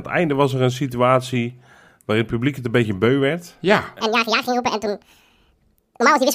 het einde was er een situatie waarin het publiek het een beetje beu werd. Ja. En jagen, jagen ging roepen en toen... Normaal was die